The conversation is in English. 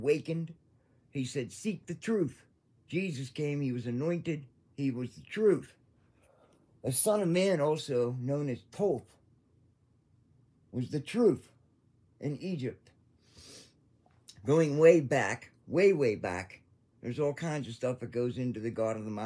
awakened. He said, Seek the truth. Jesus came, he was anointed, he was the truth. The Son of Man, also known as Thoth, was the truth in Egypt. Going way back, way, way back, there's all kinds of stuff that goes into the God of the